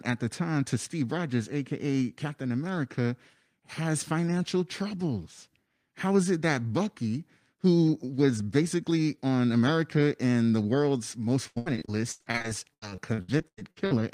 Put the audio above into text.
at the time to Steve Rogers, aka Captain America, has financial troubles. How is it that Bucky, who was basically on America and the world's most wanted list as a convicted killer